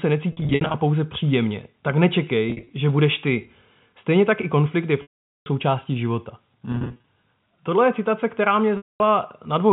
se necítí jen a pouze příjemně. Tak nečekej, že budeš ty. Stejně tak i konflikt je součástí života. Mm-hmm. Tohle je citace, která mě zaujala na dvou